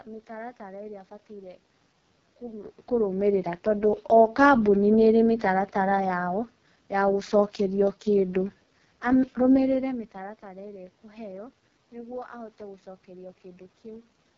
mĩtaratara ĩrĩa abataire kũrũmĩrĩra tondũ o kambũni nĩ ĩrĩ mĩtaratara yao ya gũcokerio kĩndũ. Arũmĩrĩre mĩtaratara ĩrĩa ekũheo nĩguo ahote gũcokerio kĩndũ kĩu.